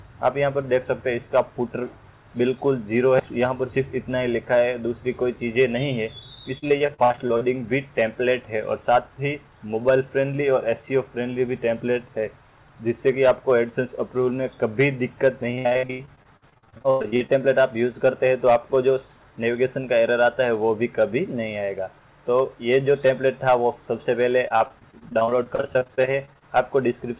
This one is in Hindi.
आप यहाँ पर देख सकते हैं इसका फूटर बिल्कुल ज़ीरो है यहाँ पर सिर्फ इतना ही लिखा है दूसरी कोई चीज़ें नहीं है इसलिए ये फास्ट लोडिंग भी टेम्पलेट है और साथ ही मोबाइल फ्रेंडली और एस फ्रेंडली e भी टेम्पलेट है जिससे कि आपको एडसेंस अप्रूवल में कभी दिक्कत नहीं आएगी और ये टेम्पलेट आप यूज़ करते हैं तो आपको जो नेविगेशन का एरर आता है वो भी कभी नहीं आएगा तो ये जो टेम्पलेट था वो सबसे पहले आप डाउनलोड कर सकते हैं आपको डिस्क्रिप्शन